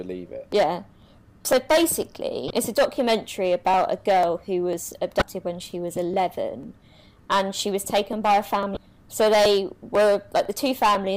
believe it. Yeah. So basically, it's a documentary about a girl who was abducted when she was 11, and she was taken by a family So they were like the two families